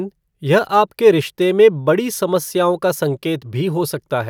यह आपके रिश्ते में बड़ी समस्याओं का संकेत भी हो सकता है।